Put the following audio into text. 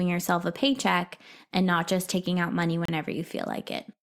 yourself a paycheck and not just taking out money whenever you feel like it.